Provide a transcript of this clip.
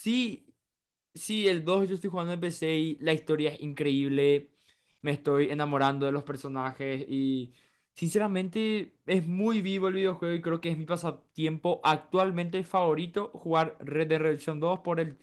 Sí, sí, el 2 yo estoy jugando en PC y la historia es increíble, me estoy enamorando de los personajes y sinceramente es muy vivo el videojuego y creo que es mi pasatiempo actualmente favorito jugar Red Dead Redemption dos por el